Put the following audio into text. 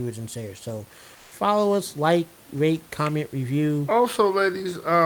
Dudes and Sayers. So follow us, like, rate, comment, review. Also, ladies, um,